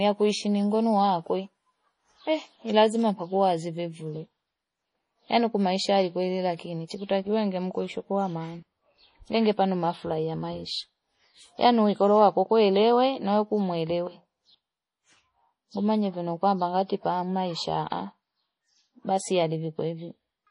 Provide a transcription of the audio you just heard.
ya kuishi ngunu wakwe eh ni lazima kwakua zivevule yani kunu maisha weli kwini chini takiwa ngemshukua maana ningepanu nafulai maisha yani we nkono wako kuelewe na kumwelewe umanye kwene kwamba ngatipa maisha basi yalivyokua hivyo.